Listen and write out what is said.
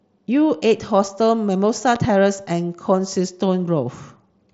U Eight Hostel Mimosa Terrace and Coniston Grove